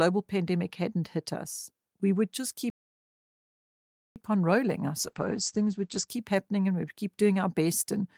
global pandemic hadn't hit us, we would just keep on rolling, I suppose. Things would just keep happening and we'd keep doing our best. And